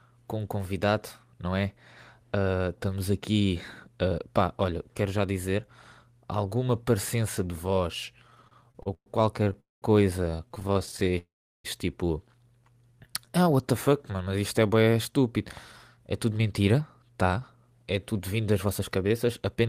com um convidado, não é? Uh, estamos aqui. pá, olha, quero já dizer: alguma presença de voz ou qualquer coisa que vocês, tipo, ah, what the fuck, mano, mas isto é bem estúpido. É tudo mentira, tá? é tudo vindo das vossas cabeças, apenas